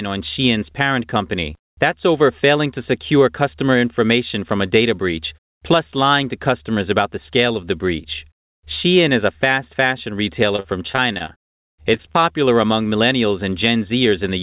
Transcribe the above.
on Shein's parent company. That's over failing to secure customer information from a data breach, plus lying to customers about the scale of the breach. Shein is a fast fashion retailer from China it's popular among millennials and Gen Zers in the